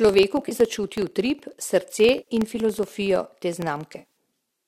Človeku, ki začuti utrip, srce in filozofijo te znamke.